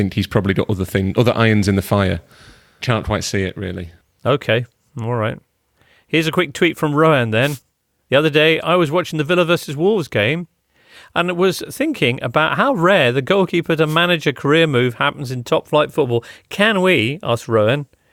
think he's probably got other thing, other irons in the fire. Can't quite see it really. Okay, all right. Here's a quick tweet from Rowan. Then the other day I was watching the Villa versus Wolves game and was thinking about how rare the goalkeeper to manager career move happens in top flight football. Can we, asked Rowan,